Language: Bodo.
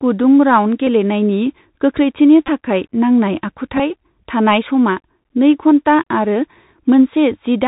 गुदुं राउन्ड गेलेनायनि गोख्रैथिनि थाखाय नांनाय आखुथाय थानाय समा नै घन्टा आरो मोनसे जिदाइन